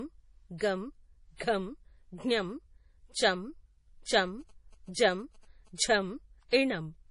గం ఘం ఙం చం చం జం ఝం ఞం